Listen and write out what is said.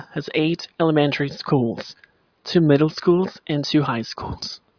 has eight elementary schools, two middle schools and two high schools.